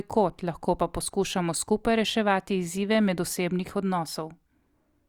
kot, lahko pa poskušamo skupaj reševati izzive medosebnih odnosov.